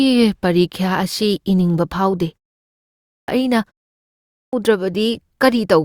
ꯄꯔꯤꯈ꯭ꯌꯥ ꯑꯁꯤ ꯏꯅꯤꯡꯕ ꯐꯥꯎꯗꯦ꯫ ꯑꯩꯅ ꯇꯧꯗ꯭ꯔꯕꯗꯤ ꯀꯔꯤ